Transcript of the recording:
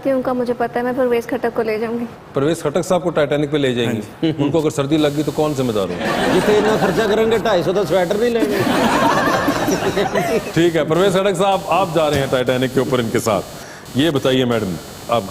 जाती हूँ उनका मुझे पता है मैं परवेज खटक को ले जाऊंगी परवेज खटक साहब को टाइटैनिक पे ले जाएंगी हाँ उनको अगर सर्दी लग गई तो कौन जिम्मेदार हो जिसे इतना खर्चा करेंगे ढाई सौ तो स्वेटर नहीं लेंगे ठीक है परवेज खटक साहब आप जा रहे हैं टाइटेनिक के ऊपर इनके साथ ये बताइए मैडम आप